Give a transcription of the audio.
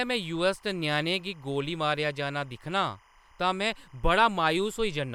में यूऐस्स च ञ्याणें गी गोली मारेआ जाना दिक्खनी आं तां में बड़ी मायूस होई जन्नी